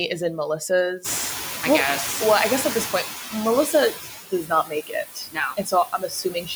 is in Melissa's I well, guess. Well, I guess at this point, Melissa does not make it. No. And so I'm assuming